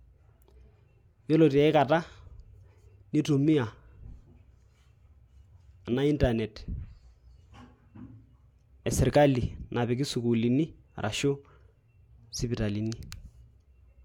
yiolo tiaekata neitumiaa ena internet esirkali napiki isukuulini ashuu isipitalini.